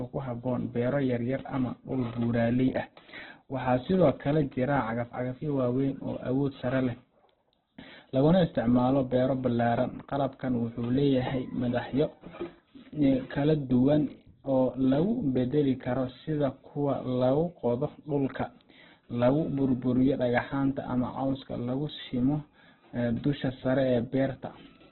ku habboon beero yar yar ama dhul buuraley ah. Waxaa sidoo kale jira cagafyo waaweyn oo leh awood sare, laguna isticmaalo beero ballaaran. Qalabkan wuxuu leeyahay madaxyo kala duwan oo lagu beddeli karo, sida kuwa lagu qodo dhulka, lagu burburiyo dhagaxaanta ama cawska, lagu simo dusha sare ee beerta,